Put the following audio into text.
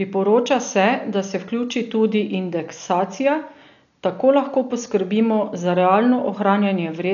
Priporoča se, da se vključi tudi indeksacija, tako lahko poskrbimo za realno ohranjanje